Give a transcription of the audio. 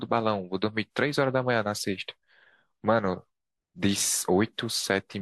do balão, vou dormir três horas da manhã na sexta. Mano, de oito, sete e